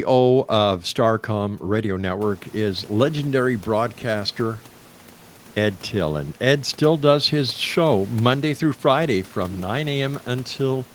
of Starcom Radio Network is legendary broadcaster, Ed Till and Ed still does his show Monday through Friday from 9 a.m. until